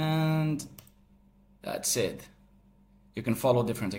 And that's it. You can follow different